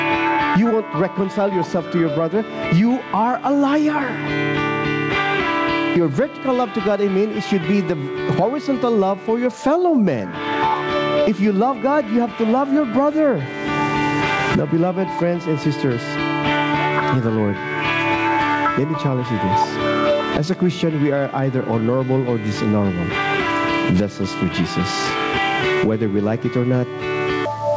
you won't reconcile yourself to your brother, you are a liar. Your vertical love to God, I mean, it should be the horizontal love for your fellow men. If you love God, you have to love your brother. Now, beloved friends and sisters in the Lord, let me challenge you this. As a Christian, we are either honorable or dishonorable vessels for Jesus whether we like it or not,